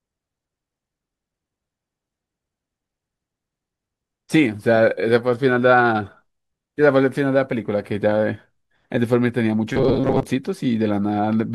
Sí, o sea, ese fue el final de la, ese fue el final de la película, que ya eh, el deforme tenía muchos robotcitos y de la nada le-